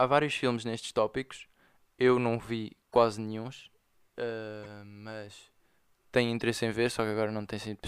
vários filmes nestes tópicos. Eu não vi quase nenhum, uh, eh, mas tenho interesse em ver, só que agora não tem sido